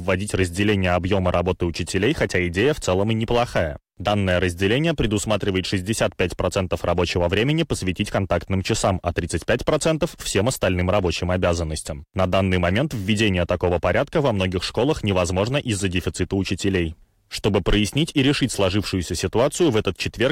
вводить разделение объема работы учителей, хотя идея в целом и неплохая. Данное разделение предусматривает 65% рабочего времени посвятить контактным часам, а 35% всем остальным рабочим обязанностям. На данный момент введение такого порядка во многих школах невозможно из-за дефицита учителей. Чтобы прояснить и решить сложившуюся ситуацию, в этот четверг,